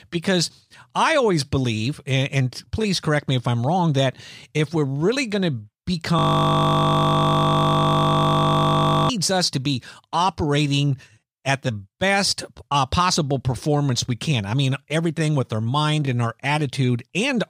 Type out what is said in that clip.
Because I always believe, and, and please correct me if I'm wrong, that if we're really going to become needs us to be operating at the best uh, possible performance we can. I mean, everything with our mind and our attitude and